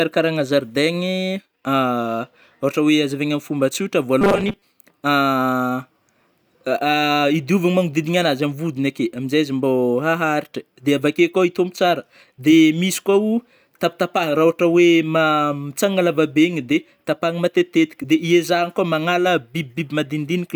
zaridaigny, a ôhatra oe azavaigny am fomba tsotra vôlôhagny, a a hidiovagna magnodidigny anazy am vodigny ake, amzay izy mbô haharitry ai, de avake koa hitombo tsara de misy koa ho tapitapaha rah ôhatra oe ma mitsanga lava be igny de tapaha matetitetiky de iezahagna koa le magnala bibibiby madinidiniky